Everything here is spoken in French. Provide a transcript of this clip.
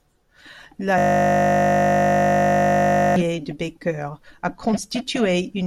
La jardinier de Baker a constitué une